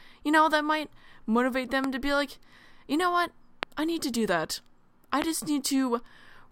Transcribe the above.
you know, that might motivate them to be like, you know what? I need to do that. I just need to